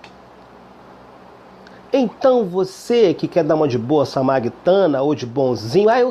Então você que quer dar uma de boa samaritana ou de bonzinho, ah, eu